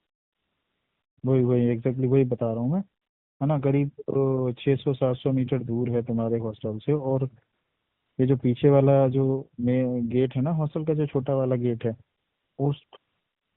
वही वही एग्जैक्टली वही बता रहा हूँ मैं है ना करीब छः सौ सात सौ मीटर दूर है तुम्हारे हॉस्टल से और ये जो पीछे वाला जो में गेट है ना हॉस्टल का जो छोटा वाला गेट है उस